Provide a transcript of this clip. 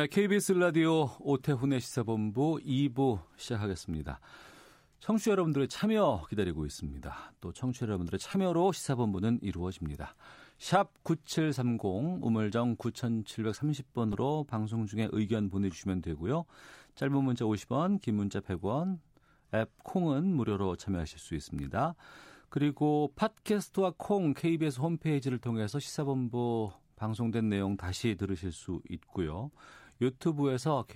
네, KBS 라디오 오태훈의 시사본부 2부 시작하겠습니다. 청취자 여러분들의 참여 기다리고 있습니다. 또 청취자 여러분들의 참여로 시사본부는 이루어집니다. 샵 9730 우물정 9730번으로 방송 중에 의견 보내주시면 되고요. 짧은 문자 50원, 긴 문자 100원, 앱 콩은 무료로 참여하실 수 있습니다. 그리고 팟캐스트와 콩 KBS 홈페이지를 통해서 시사본부 방송된 내용 다시 들으실 수 있고요. 유튜브에서